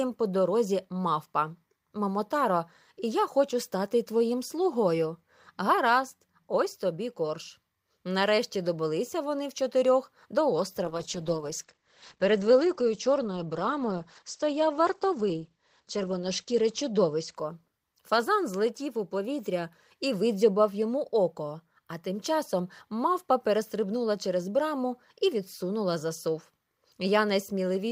їм по дорозі мавпа. Мамотаро, і я хочу стати твоїм слугою. Гаразд, ось тобі корж. Нарешті добулися вони в чотирьох до острова Чудовиськ. Перед великою чорною брамою стояв вартовий, червоношкіре чудовисько. Фазан злетів у повітря і видзюбав йому око, а тим часом мавпа перестрибнула через браму і відсунула засув. Я найсміливіший